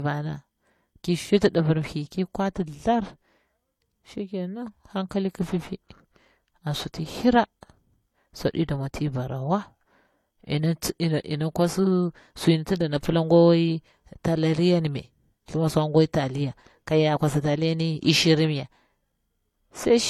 thlivana, ki shuti ɗivir mthli ki kwati thar shikenan hankali ki pipi, an suti hira, swari damwa ti bara wa ina kwasi su in ti dana pila gwa tadariy n mai thima swa nga taliya, ka ya kwas taliyani i shirim nya sai